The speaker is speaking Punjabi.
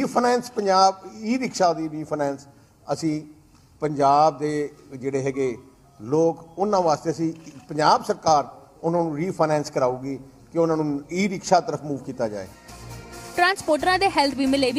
ਰੀਫਾਈਨਾਂਸ ਪੰਜਾਬ ਈ ਰਿਕਸ਼ਾ ਦੀ ਰੀਫਾਈਨਾਂਸ ਅਸੀਂ ਪੰਜਾਬ ਦੇ ਜਿਹੜੇ ਹੈਗੇ ਲੋਕ ਉਹਨਾਂ ਵਾਸਤੇ ਅਸੀਂ ਪੰਜਾਬ ਸਰਕਾਰ ਉਹਨਾਂ ਨੂੰ ਰੀਫਾਈਨਾਂਸ ਕਰਾਊਗੀ ਕਿ ਉਹਨਾਂ ਨੂੰ ਈ ਰਿਕਸ਼ਾ ਤਰਫ ਮੂਵ ਕੀਤਾ ਜਾਏ ਟਰਾਂਸਪੋਰਟਰਾਂ ਦੇ ਹੈਲਥ ਬੀਮੇ ਲਈ ਵੀ